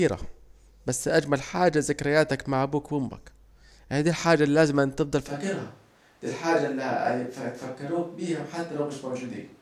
بس اجمل حاجة زكرياتك مع ابوك وامك اهي دي الحاجة الي لازم هتفضل دايما فاكرها دي الحاجة الي هيفكروك بيهم حتى لو مش موجودين